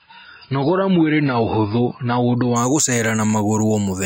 Nogora mwĩrĩ na uhuthu na undu wa guceera na maguru o